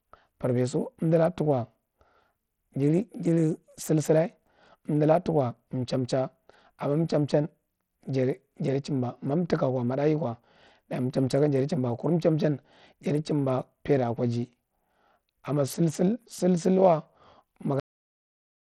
prepesu umdu laka tuko javi jari sil silan undulaka tuko chan char umma chan chan jati jati jumba maumtika mathab yiko cham chan gan yati chumba kura cham chan jati jumba faida ako iji amma sil silwa makana